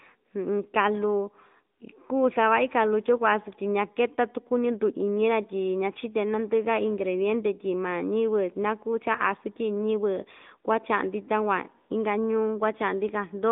kalu kuu sava'i kalu tyoo kua'a sutyi ñaketa tukuñu nduu iñi‑ra tyi ñachite nandɨ'ɨ‑ka ingrediente tyi'i maa ñɨvɨ naku cha asɨɨn tyi'i ñɨvɨ ku'a cha'an‑ndi takuan inka ñuu ku'a cha'an‑ndi kahndo'o